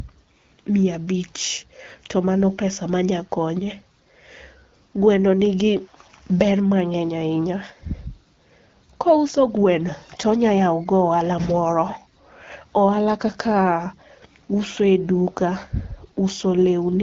miya abich to mano pesa manyalo konye. Gweno nigi ber mang'eny ahinya. Ka ouso gweno, to onyalo yawo go ohala moro. Ohala kaka uso e duka, uso lewni,